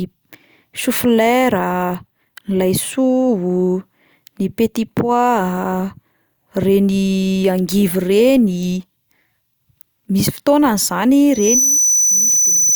soflera, laisoa, ny petit pois a, ireny angivy ireny, misy fotoana zany ireny misy, de misy